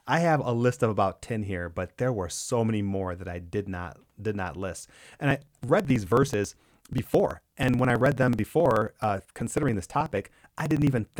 I have a list of about ten here, but there were so many more that I did not did not list. And I read these verses before. And when I read them before, uh, considering this topic, I didn't even